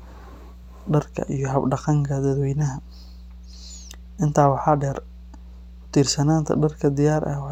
dharka iyo hab-dhaqanka dadweynaha. Intaa waxaa dheer, ku tiirsanaanta dharka diyaar ah